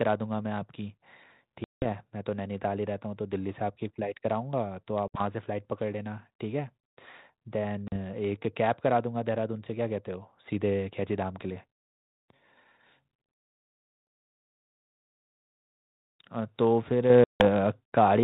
करा दूंगा मैं आपकी ठीक मैं तो नैनीताल ही रहता हूँ तो दिल्ली से आपकी एक फ़्लाइट कराऊंगा तो आप वहाँ से फ़्लाइट पकड़ लेना ठीक है देन एक कैब करा दूंगा देहरादून से क्या कहते हो सीधे कैचीधाम के लिए अ, तो फिर अ, गाड़ी